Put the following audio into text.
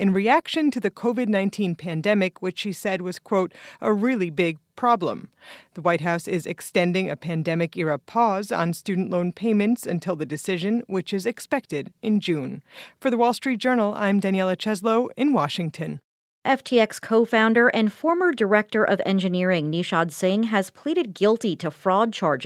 in reaction to the COVID 19 pandemic, which she said was, quote, a really big problem. The White House is extending a pandemic era pause on student loan payments until the decision, which is expected in June. For the Wall Street Journal, I'm Daniela Cheslow in Washington. FTX co founder and former director of engineering Nishad Singh has pleaded guilty to fraud charges